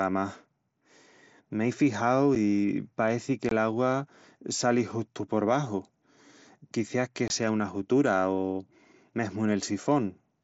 a más. M'ei fixau i paeci que l'augua sali justu porbaxu, quiciás que sea una jutura o mesmu nel sifón...